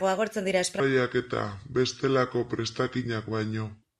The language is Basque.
agortzen dira sprayak eta bestelako prestakinak baino.